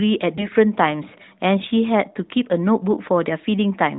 at different times and she had to keep a notebook for their feeding times